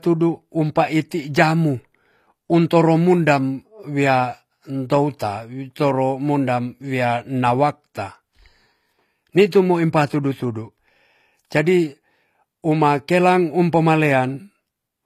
katudu kumpa i'ti jamu untoromundam wea ntouta toro mundam wia nawakta nitu mo empa tudu-tudu jadi umakela umpomalean